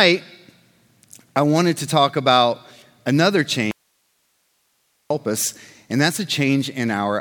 Tonight, I wanted to talk about another change help us, and that's a change in our